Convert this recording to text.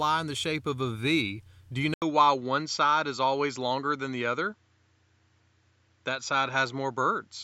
fly in the shape of a V, do you know why one side is always longer than the other? That side has more birds.